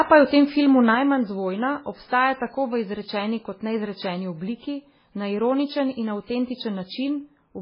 pa je v tem filmu najmanj dvojna, obstaja tako v izrečeni kot neizrečeni obliki, na ironičen in avtentičen način,